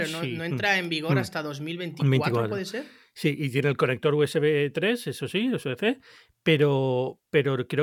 no, entra en vigor mm. hasta 2024, ¿puede ser? Sí, y tiene el conector USB 3, eso sí, USB-C, pero, pero creo